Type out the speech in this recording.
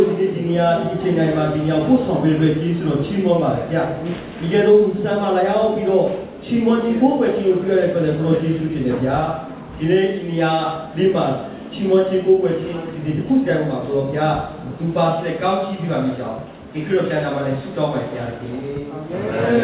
ဒီနေ့ဒီနေရာဒီအချိန်တိုင်းမှာဒီနေရာပို့ဆောင်ပေးတဲ့ကြီးဆိုတော့ချီးမွမ်းပါတယ်ဗျာဒီကဲတော့ဆမ်းမလာရအောင်ပြီးတော့ချီးမွမ်းခြင်းပို့ပွဲခြင်းကိုပြုရတဲ့အတွက်လည်းဘုရားယေရှုတင်တယ်ဗျာဒီနေ့ဒီနေရာလေးမှာချီးမွမ်းခြင်းပို့ပွဲခြင်းအစီအစဉ်တစ်ခုစတဲ့မှာဘုရားဗျာဒူပါစလက်ကောင်းချီးပြပါမိကြအောင်ဒီခရစ်တော်ကျမ်းစာမှာလည်းဆုတောင်းပါဗျာဒီနေ့